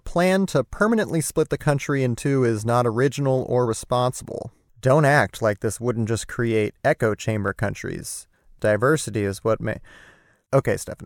plan to permanently split the country in two is not original or responsible. Don't act like this wouldn't just create echo chamber countries. Diversity is what may. Okay, Stephanie.